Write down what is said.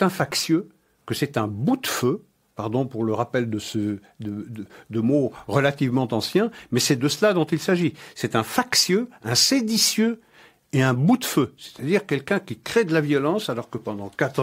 un factieux que c'est un bout de feu, pardon pour le rappel de ce de, mots relativement anciens, mais c'est de cela dont il s'agit. C'est un factieux, un séditieux et un bout de feu, c'est-à-dire quelqu'un qui crée de la violence alors que pendant quatre